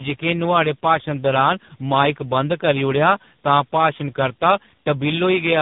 अयोजकें नुआढ़े भाशन दुरान माइक बंद करी ओड़ेआ तां भाशन-कर्ता टबिल्ल होई गेआ